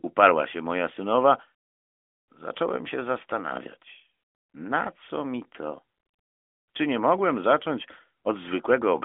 uparła się moja synowa, zacząłem się zastanawiać, na co mi to czy nie mogłem zacząć od zwykłego